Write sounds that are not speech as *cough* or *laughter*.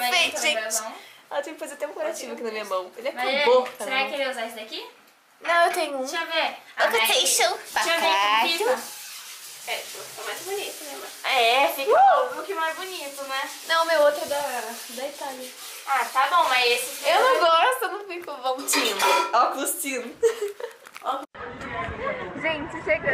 perfeito, gente. Ela ah, tem que fazer até um curativo aqui na minha mão. Ele acabou. É mas, será que ele usar esse daqui? Não, eu tenho um. Deixa eu ver. A ah, Location. Deixa eu ver com fica. É, fica mais bonito, né, mãe? É, fica uh! um pouquinho mais bonito, né? Não, meu outro é da, da Itália. Ah, tá bom, mas esse... Eu não gosto, não fico bom, Tino. Óculos Tino. *laughs* Gente,